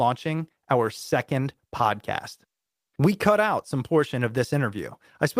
launching our second podcast. We cut out some portion of this interview. I